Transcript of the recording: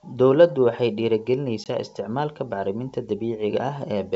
Dawladdu waxay dhiirigelinaysaa isticmaalka bacriminta dabiiciga ah ee